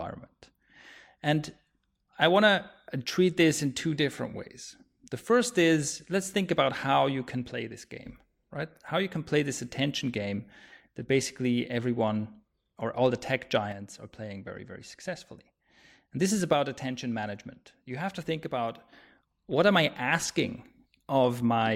environment and i want to treat this in two different ways the first is let's think about how you can play this game right how you can play this attention game that basically everyone or all the tech giants are playing very very successfully and this is about attention management you have to think about what am i asking of my